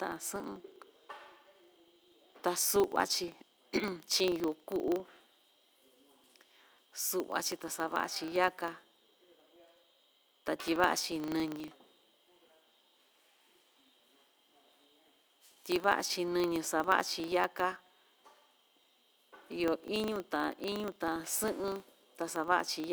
taꞌan sɨꞌɨn, ta suꞌva‑chi chiin yoo kuꞌu suꞌva‑chi ta savaꞌa‑chi yaka, ta tyivaꞌa‑chi nɨñɨ, tyivaꞌa‑chi nɨñɨ savaꞌa‑chi yaka iyo iñu taꞌan iñu taꞌan sɨꞌɨn ta savaꞌa‑chi